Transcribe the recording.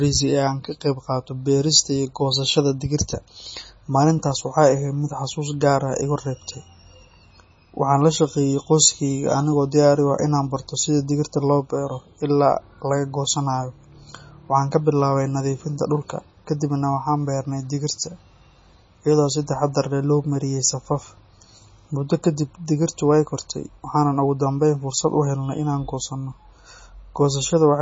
horreysay ee aan ka qayb qaato beerista iyo goosashada digirta. Maalintaas waxay ahayd mid xasuus gaar ah iiga reebtay. Waxaan la shaqeeyay qoyskayga anigoo diyaar u ah in aan barto sida digirta loo beero ilaa laga goosanayo. Waxaan ka bilaabay nadiifinta dhulka, kadibna waxaan beernay digirta iyadoo si taxaddar leh loo mariyay safaf. Muddo kadib, digirtu way kortay, waxaanan ugu dambeyn fursad u helnay in aan goosano. Goosashada